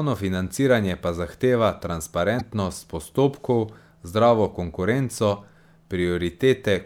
financiranje pa zahteva transparentnost postopkov, zdravo konkurenco, prioritete